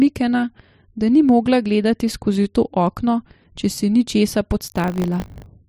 mikena, da ni mogla gledati skozi to okno, če si ni česa podstavila.